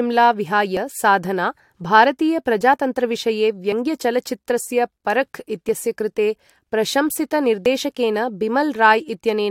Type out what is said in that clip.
शिम्ला विहाय साधना, भारतीय प्रजातन्त्रविषये व्यङ्ग्यचलच्चित्रस्य परख् इत्यस्य कृते प्रशंसितनिर्देशकेन बिमल् राय् इत्यनेन